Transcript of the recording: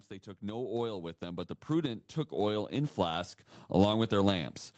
they took no oil with them, but the prudent took oil in flask along with their lamps.